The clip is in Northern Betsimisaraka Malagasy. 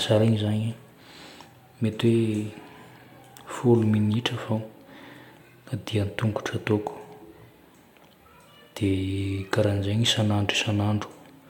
regny zagny mety hoe foto minitra fôgna ny dia an-tongotra ataoko. Dia karan'izegny isan'andro isan'andro